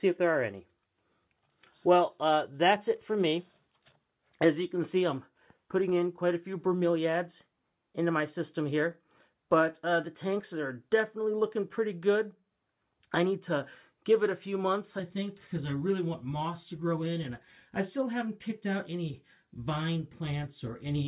if there are any. Well, uh, that's it for me. As you can see, I'm putting in quite a few bromeliads into my system here. But uh, the tanks are definitely looking pretty good. I need to give it a few months, I think, because I really want moss to grow in. And I still haven't picked out any vine plants or any